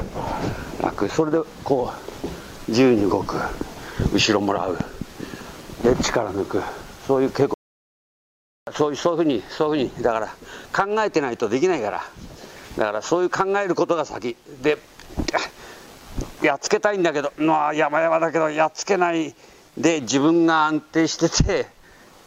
楽それでこう自由に動く後ろもらう。で力抜くそういう稽古かそういうそういうふうにそういうふうにだから考えてないとできないからだからそういう考えることが先でやっつけたいんだけどまあ山々だけどやっつけないで自分が安定してて